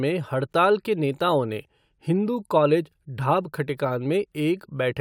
में हड़ताल के नेताओं ने हिंदू कॉलेज ढाब खटिकान में एक बैठक